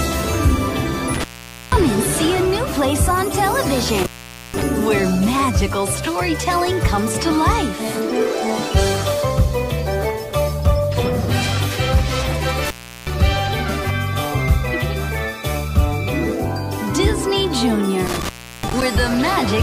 Come and see a new place on television where magical storytelling comes to life. Disney Junior, where the magic